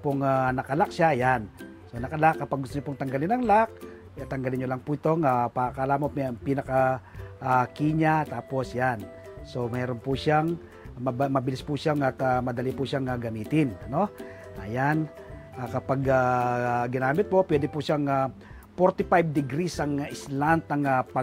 pong uh, nakalock siya, yan. So nakalock, kapag gusto nyo pong tanggalin ang lock, eh, tanggalin niyo lang po itong uh, mo niya, pinaka uh, key niya, tapos yan. So mayroon po siyang, mabilis po siyang at uh, madali po siyang uh, gamitin. Ano? Ayan, uh, kapag uh, ginamit po, pwede po siyang uh, 45 degrees ang slant ng uh,